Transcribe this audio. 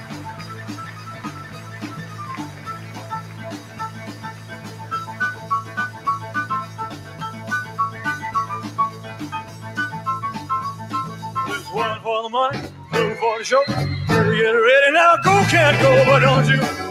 looking for the show. Get ready now, go, can't go, but don't you